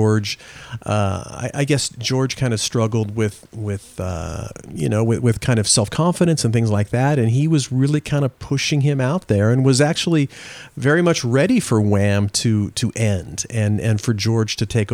George. Uh, I, I, guess George kind of struggled with with uh, you know with, with kind of self confidence and things like that, and he was really kind of pushing him out there, and was actually very much ready for Wham to to end and and for George to take